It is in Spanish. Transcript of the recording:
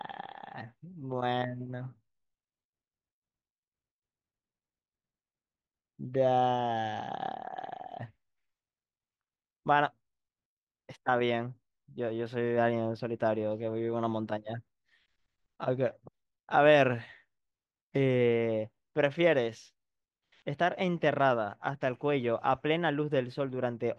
da. Bueno, da. Bueno, está bien. Yo, yo soy alguien solitario que vive en una montaña. Ok, A ver, eh, ¿prefieres? Estar enterrada hasta el cuello a plena luz del sol durante